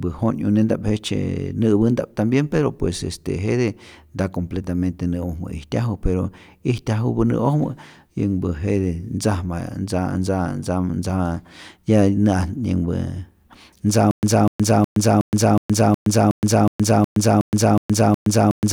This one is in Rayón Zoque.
jo'nyuneta'p, jejtzye nä'pänta'p tambien, pero pues jete' nta completamente nä'ojmä ijtyaju, pero ijtyajupä nä'ojmä jete ntzajma na'at yänhpä ntzamupä